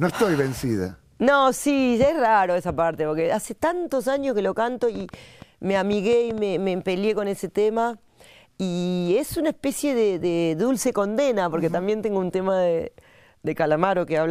No estoy vencida. No, sí, es raro esa parte, porque hace tantos años que lo canto y me amigué y me, me con ese tema. Y es una especie de, dulce condena, porque también tengo un tema de, Calamaro que habla